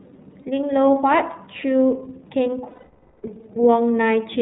Lim Loh Huat Choo Keng Kwang Wong Nai